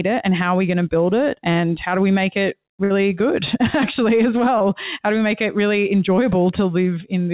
it and how are we going to build it and how do we make it really good actually as well how do we make it really enjoyable to live in